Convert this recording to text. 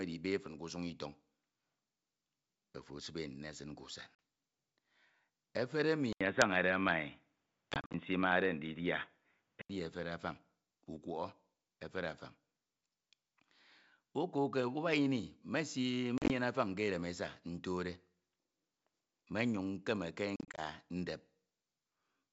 ibe fún ke usun itọn. Ofo ebube e ndin esin ke usañ. Efere emi asañade ma e ami nsimade ndidia edi efere afan, ukwọhọ ẹfere afan. Uka uke ubakine mesi, Nenyene afañ ke edem esa ntode, me mmyun nkemeke nka, ndep.